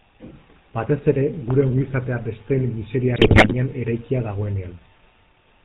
Batez ere, gure ongizatea besteen miseriaren gainean eraikia dagoenean.